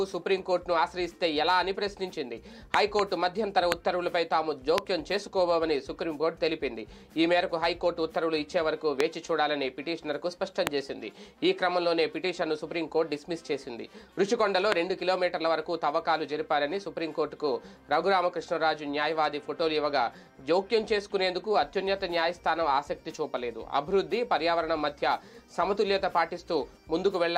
సుప్రీంకోర్టును ఆశ్రయిస్తే ఎలా అని ప్రశ్నించింది హైకోర్టు మధ్యంతర ఉత్తర్వులపై తాము జోక్యం చేసుకోబోమని సుప్రీంకోర్టు తెలిపింది ఈ మేరకు హైకోర్టు ఉత్తర్వులు ఇచ్చే వరకు వేచి చూడాలని పిటిషనర్కు స్పష్టం చేసింది ఈ క్రమంలోనే పిటిషన్ను సుప్రీంకోర్టు డిస్మిస్ చేసింది రుచికొండలో రెండు కిలోమీటర్ల వరకు తవ్వకాలు జరిపారని సుప్రీంకోర్టుకు రఘురామకృష్ణరాజు న్యాయవాది ఫోటోలు ఇవ్వగా జోక్యం చేసుకునేందుకు అత్యున్నత న్యాయస్థానం ఆసక్తి చూపలేదు అభివృద్ధి పర్యావరణం మధ్య సమతుల్యత పాటిస్తూ ముందుకు